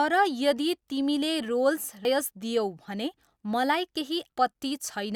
तर यदि तिमीले रोल्स रायस दियौ भने मलाई केही आपत्ति छैन।